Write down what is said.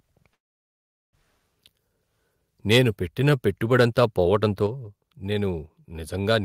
నేను పెట్టిన పెట్టుబడంతా పోవటంతో నేను నిజంగా